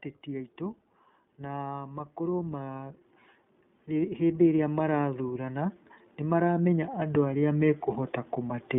ateti aitũ, na makorwo ma, hĩndĩ ĩrĩa marathurana nĩ maramenya andũ arĩa mekũhota kũmateithia.